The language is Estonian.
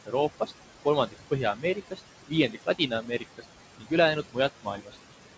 Euroopast, kolmandik Põhja-Ameerikast, viiendik Ladina-Ameerikast ning ülejäänud mujalt maailmast.